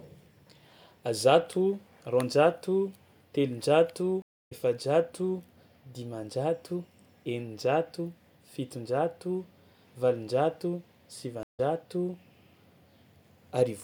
zato, roanjato, telonjato, efajato, dimanjato, eninjato, fitonjato, valonjato, sivanjato, arivo.